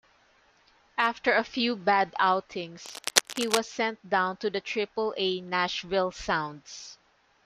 After a few bad outings he was sent down to the Triple-A Nashville Sounds.